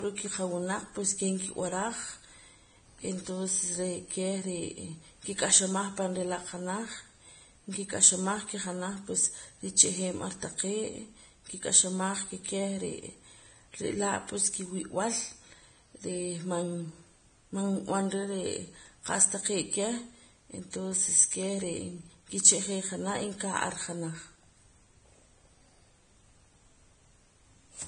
ruu' kijawunaq pues keh nkib'araj entonces re' keh re'ee nkik'axamaj pan ralaq janaj nkik'axamaj ke janaj pues richa'jeem ar taqee' nkik'axamaj ke keh re' re'laa' pues kiwib'al reh man man nb'anra ree' qa'sa taqee' keh entonces keh re' nkicha'jee janaj y nkaa ar janaj